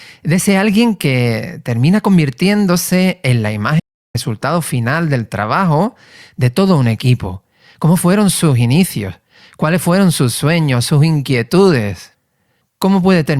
de ese alguien que termina convirtiéndose en la imagen resultado final del trabajo de todo un equipo. ¿Cómo fueron sus inicios? ¿Cuáles fueron sus sueños, sus inquietudes? ¿Cómo puede